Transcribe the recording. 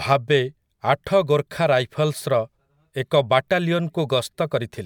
ଭାବେ ଆଠ ଗୋର୍ଖା ରାଇଫଲ୍ସର ଏକ ବାଟାଲିଅନ୍‌କୁ ଗସ୍ତ କରିଥିଲେ ।